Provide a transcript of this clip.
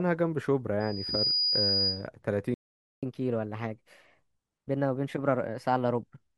جنب شبرا يعني فرق آه 30 كيلو ولا حاجة بيننا وبين شبرا ر- ساعة الا ربع